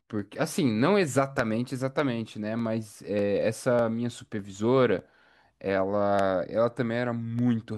porque, assim, não exatamente, exatamente, né? Mas é, essa minha supervisora, ela, ela também era muito